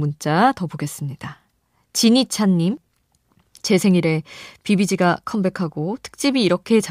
문자 더 보겠습니다. 지니찬님, 제 생일에 비비지가 컴백하고 특집이 이렇게